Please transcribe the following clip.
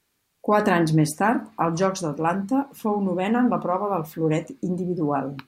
Quatre anys més tard, als Jocs d'Atlanta, fou novena en la prova del floret individual.